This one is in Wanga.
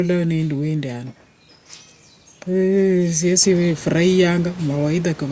nindi wendi ano, siesi furahiyanga mawaidha